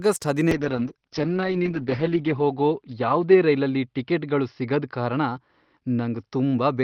August ಹದಿನೈದರಂದ್ ಚೆನ್ನೈನಿಂದ್ ದೆಹಲಿಗೆ ಹೋಗೋ ಯಾವ್ದೇ ರೈಲಲ್ಲಿ ಟಿಕೆಟ್ಗಳು ಸಿಗದ್ ಕಾರಣ ನಂಗ್ ತುಂಬಾ